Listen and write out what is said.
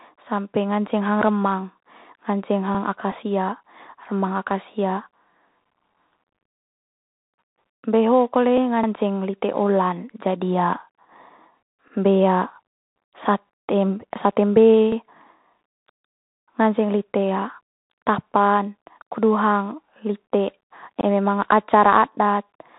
sampe ngance hang remang nganceng hang akasia remang akasia. Mbe ho kole nganceng lite ola'n jadi mbe sate sat- sate mbe, nganceng lite tapa'n kudu hang lite eme manga acara adat